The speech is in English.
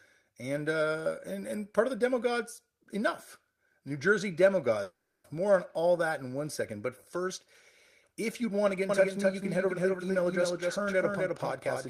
and uh, and and part of the Demogods Enuf, New Jersey Demogods More on all that in one second, but first if you'd want to get in touch with me, you can head over to the email address turnedoutapunkpodcast at